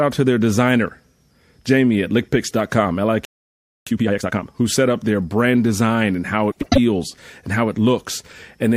out to their designer, Jamie at liqpix.com, L I Q P I X.com, who set up their brand design and how it feels and how it looks. And